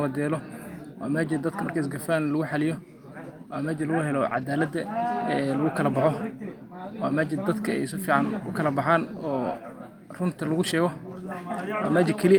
nabad yelo wa meja dadka markey is gaafaan lagu xaaliyo, wa meja lagu helo cadaladha lagu kala baaxo wa meja dadka sifican ukala baxaan oo runta lagu shego wa meja kaliya